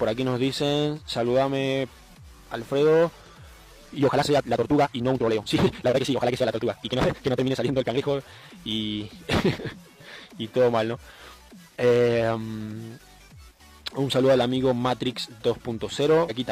Por aquí nos dicen, saludame Alfredo. Y ojalá sea la tortuga y no un troleo. Sí, la verdad que sí, ojalá que sea la tortuga. Y que no, que no termine saliendo el cangrejo y, y todo mal, ¿no? Em, un saludo al amigo Matrix 2.0. aquí